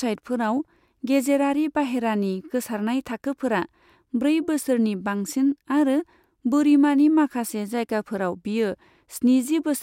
पन्चायतफोराव गेजेरारि बाहेरानि गोसारनाय थाखोफोरा ब्रै बोसोरनि बांसिन आरो बोरिमानि माखासे जायगाफोराव बियो स्निजि